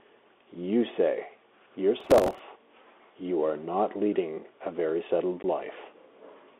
You say, yourself, you are not leading a very settled life.